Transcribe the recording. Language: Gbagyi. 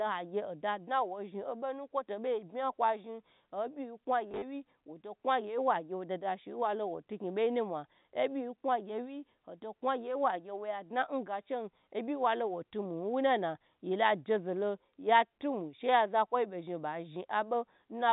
hagye oda dna wo zhri obonu kwo to bo bma wa zhn obyi kwa gye we woto kwa gye we wa gye wodada she nwa lo wo tu g kni buyi n mwa, obyi kwa gye we woto wade wo gye wo ya dna ga chan woye wa lo wo tumu nwunana yilaje zolo yatmu sheye za kwoi bo zhn ba zhi abo